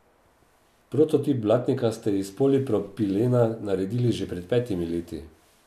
Prototip blatnika ste iz polipropilena naredili že pred petimi leti.